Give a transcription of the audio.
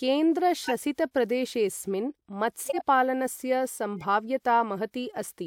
केन्द्रशसितप्रदेशेस्मिन् मत्स्यपालनस्य सम्भाव्यता महती अस्ति।